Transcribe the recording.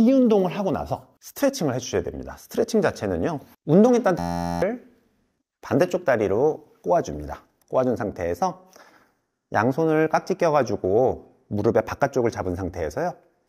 이 운동을 하고 나서 스트레칭을 해주셔야 됩니다. 스트레칭 자체는요. 운동했던 다리를 반대쪽 다리로 꼬아줍니다. 꼬아준 상태에서 양손을 깍지 껴가지고 무릎의 바깥쪽을 잡은 상태에서요.